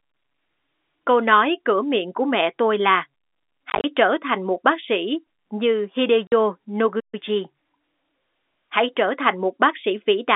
Câu nói cửa miệng của mẹ tôi là Hãy trở thành một bác sĩ như Hideo Noguchi. Hãy trở thành một bác sĩ vĩ